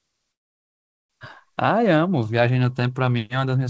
Ai, amo. Viagem no Tempo, pra mim, é uma das minhas